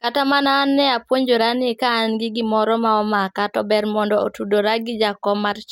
Kata mana an ne apuonjora ni ka an gi gimoro ma omaka to ber mondo tudora gi jakom mar